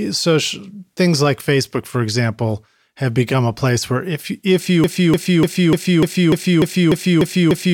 eh, social things like Facebook, for example, have become a place where if if you of